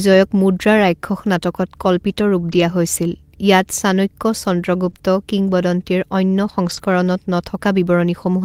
বিজয়ক মুদ্ৰাৰাক্ষস নাটকত কল্পিত ৰূপ দিয়া হৈছিল ইয়াত চাণক্য-চন্দ্ৰগুপ্ত কিংবদন্তীৰ অন্য সংস্কৰণত নথকা বিৱৰণীসমূহ